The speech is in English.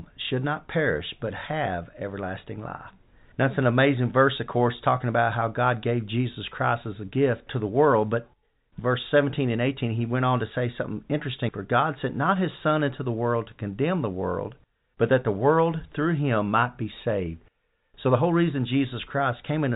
should not perish, but have everlasting life. That's an amazing verse, of course, talking about how God gave Jesus Christ as a gift to the world. But verse 17 and 18, he went on to say something interesting. For God sent not his Son into the world to condemn the world, but that the world through him might be saved. So the whole reason Jesus Christ came into